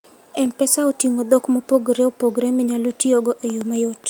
M-Pesa oting'o dhok mopogore opogore minyalo tiyogo e yo mayot.